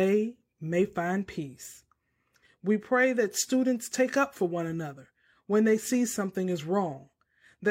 they may find peace. We pray that students take up for one another when they see something is wrong, that